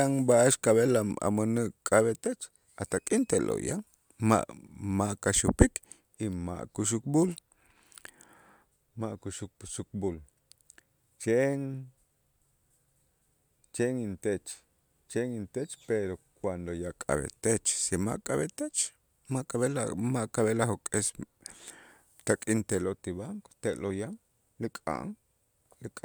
yan b'a'ax kab'el a- amänä' k'ab'etech a' tak'in te'lo' yan ma'-ma' kaxupik y ma' kuxupb'äl, ma' kuxupb'äl chen chen intech chen intech pero cuando ya k'ab'etech si ma' k'ab'etech ma' kab'el, ma' kab'el ajok'es tak'in te'lo' ti banco te'lo' yan lik'a'an, lik'a'an.